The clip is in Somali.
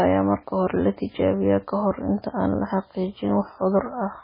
ayaa marka hore la tijaabiyaa ka hor inta aan la xaqiijin wax cudur ah.